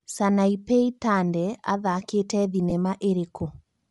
Sanapei Tande athakĩte thĩnema ĩrĩkũ